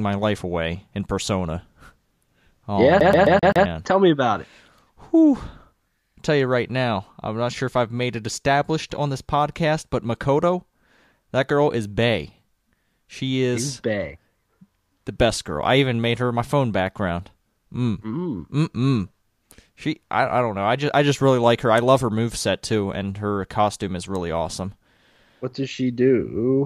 my life away in persona. Oh yeah? man. Tell me about it. Whew. I'll tell you right now, I'm not sure if I've made it established on this podcast, but Makoto, that girl is Bay. She is Bay. The best girl. I even made her my phone background. Mm. Mm. Mm-mm she I, I don't know. I just I just really like her. I love her move set too, and her costume is really awesome. What does she do?